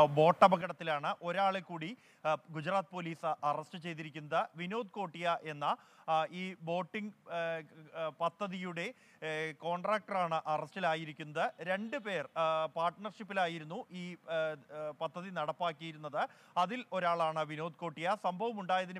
boat അപകടത്തിലാണ് ഒരാളെ കൂടി ഗുജറാത്ത് പോലീസ് അറസ്റ്റ് ചെയ്തിരിക്കുന്നത് വിനോദ് കോട്ടിയ എന്ന ഈ ബോട്ടിംഗ് പദ്ധതിയുടെ കോൺട്രാക്ടറാണ് അറസ്റ്റിലായിരിക്കുന്നത് രണ്ട് പേർ പാർട്ട്ണർഷിപ്പിലായിരുന്നു ഈ പദ്ധതി നടപ്പാക്കിയിരുന്നത് അതിൽ ഒരാളാണ് വിനോദ് കോട്ടിയ സംഭവം ഉണ്ടായതിന്